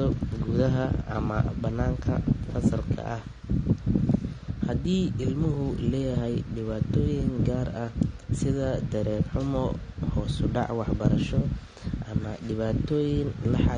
gudaha ama banaanka fasalka ah. Haddii ilmuhu leeyahay dhibaatooyin gaar ah sida dareen xumo, hoos u dhac waxbarasho ama dhibaatooyin la